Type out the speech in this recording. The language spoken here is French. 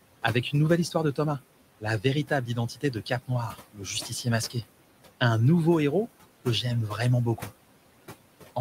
avec une nouvelle histoire de Thomas, la véritable identité de Cap Noir, le justicier masqué. Un nouveau héros que j'aime vraiment beaucoup.